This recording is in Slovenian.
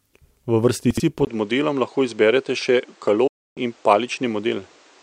V vrstici pod modelom lahko izberete še kalotni in palični model.